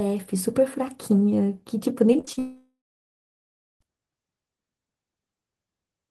MDF, super fraquinha, que, tipo, nem tinha